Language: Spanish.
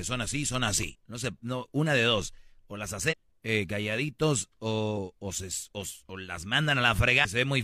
son así, son así. No sé, no, una de dos. O las aceptan eh, calladitos o, o, se, o, las mandan a la fregada. se ve muy